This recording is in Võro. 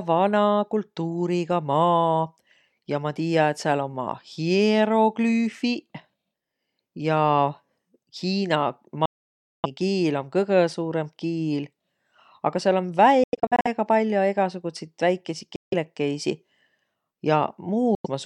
vana kultuuriga maa. Ja ma tiiä, et sääl ommaq hieroglüüfiq. Ja hiina kiil om kõgõ suurõmb kiil, aga sääl om väega-väega pall'o egäsugutsit väikeisi keelekeisi. Ja muud ma